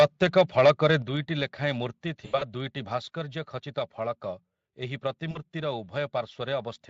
ପ୍ରତ୍ୟେକ ଫଳକରେ ଦୁଇଟି ଲେଖାଏଁ ମୂର୍ତ୍ତି ଥିବା ଦୁଇଟି ଭାସ୍କର୍ଯ୍ୟଖଚିତ ଫଳକ ଏହି ପ୍ରତିମୂର୍ତ୍ତିର ଉଭୟ ପାର୍ଶ୍ୱରେ ଅବସ୍ଥିତ